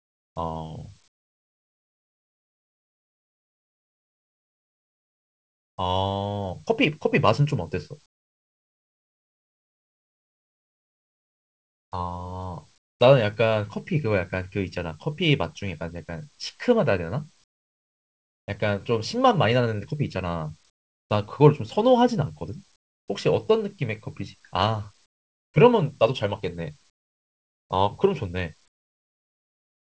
아 아, 어. 커피 커피 맛은 좀 어땠어? 아, 나는 약간 커피 그거 약간 그 있잖아 커피 맛 중에 약간 약간 시큼하다 해야 되나? 약간 좀 신맛 많이 나는 커피 있잖아. 나 그걸 좀 선호하진 않거든. 혹시 어떤 느낌의 커피지? 아, 그러면 나도 잘 맞겠네. 아, 그럼 좋네.